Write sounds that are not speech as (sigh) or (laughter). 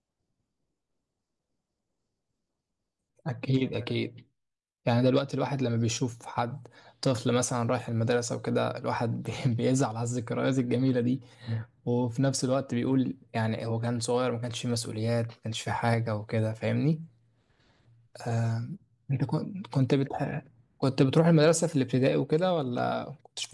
اكيد اكيد يعني دلوقتي الواحد لما بيشوف حد طفل مثلا رايح المدرسه وكده الواحد بي- (laughs) بيزعل على الذكريات الجميله دي وفي نفس الوقت بيقول يعني هو كان صغير ما كانش فيه مسؤوليات ما كانش فيه حاجة وكده فاهمني آه، انت كن- كنت بتح... كنت بتروح المدرسة في الابتدائي وكده ولا كنتش